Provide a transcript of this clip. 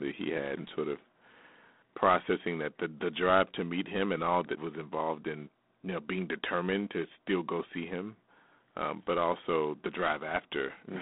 that he had, and sort of processing that the, the drive to meet him and all that was involved in you know being determined to still go see him, um, but also the drive after.